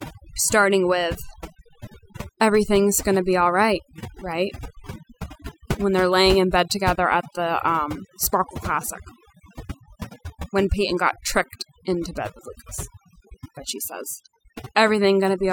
Starting with everything's gonna be alright, right? When they're laying in bed together at the um, Sparkle Classic. When Peyton got tricked into bed with Lucas. But she says, Everything gonna be